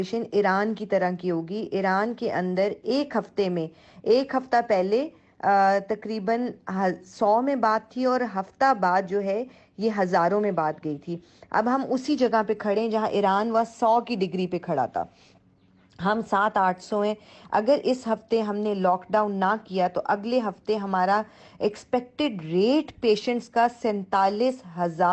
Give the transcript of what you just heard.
ایران کی طرح کی ہوگی ایران کے اندر ایک ہفتے میں ایک ہفتہ پہلے تقریباً سو میں بات تھی اور ہفتہ بعد جو ہے یہ ہزاروں میں بات گئی تھی اب ہم اسی جگہ پہ کھڑے ہیں جہاں ایران وہ سو کی ڈگری پہ کھڑا تھا ہم سات آٹھ سو ہیں اگر اس ہفتے ہم نے لاک ڈاؤن نہ کیا تو اگلے ہفتے ہمارا ایکسپیکٹڈ ریٹ پیشنٹس کا سینتالیس ہزار